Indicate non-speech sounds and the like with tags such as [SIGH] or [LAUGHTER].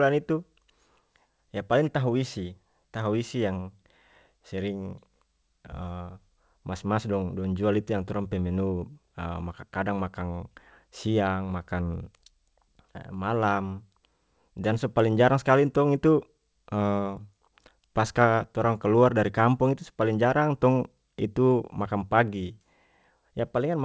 itu yah paling tahu isi tahu isi yang sering [HESITATION] mas mas dong-dong jual itu yang torang pe menu ah maka kadang makang siang makang malam dan so paling jarang skali tong itu [HESITATION] paska torang keluar dari kampung itu so paling jarang tong itu makang pagi yah palingan